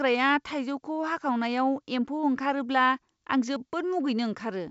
फानग्राया थाइजौखौ हाखावनायाव एमफौ ओंखारबोब्ला, आं जोबोद मुगैनो ओंखारो!